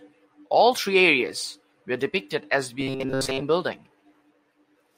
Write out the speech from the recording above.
all three areas were depicted as being in the same building.